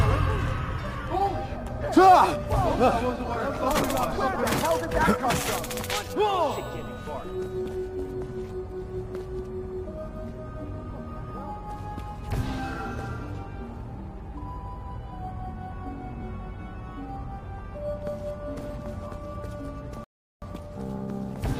did that come Whoa!